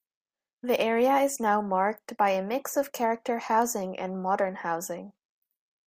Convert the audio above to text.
The area is now marked by a mix of character housing and modern housing.